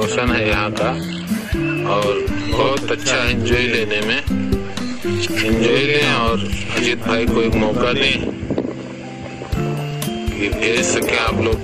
decoration है यहाँ का और बहुत अच्छा एंजॉय लेने में एंजॉय लें और अजीत भाई को एक मौका दें कि भेज सके आप लोग